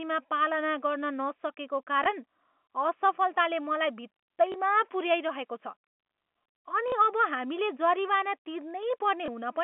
पालना गर्न नसकेको कारण असफलताले मलाई भित्तैमा पुऱ्याइरहेको छ अनि अब हामीले जरिवाना तिर्नैपर्ने हुन